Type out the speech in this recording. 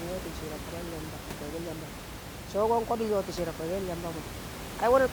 min yo tin shir a kwekel yamba sko wuko nkodul yotikel shir a kwekell yamba ko? sho wuko yoti shir kwe na